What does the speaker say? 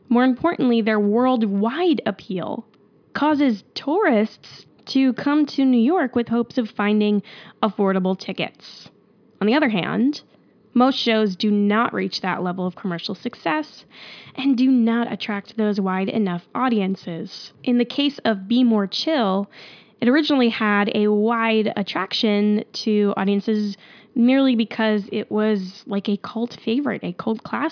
more importantly, their worldwide appeal causes tourists to come to New York with hopes of finding affordable tickets. On the other hand, most shows do not reach that level of commercial success and do not attract those wide enough audiences. In the case of Be More Chill, it originally had a wide attraction to audiences merely because it was like a cult favorite, a cult